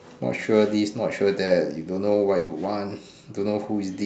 not sure this not sure that you don't know what you want don't know who is